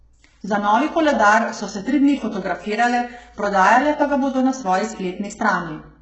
Za novi koledar so se tri dni fotografirale, prodajale pa ga bodo na svoji spletni strani.